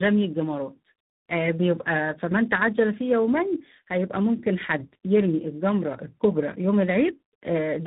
رمي الجمرات آه بيبقى فمن تعجل في يومين هيبقى ممكن حد يرمي الجمرة الكبرى يوم العيد آه